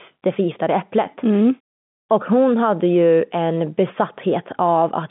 det förgiftade äpplet. Mm. Och hon hade ju en besatthet av att